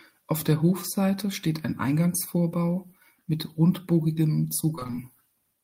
Auf der Hofseite steht ein Eingangsvorbau mit rundbogigem Zugang.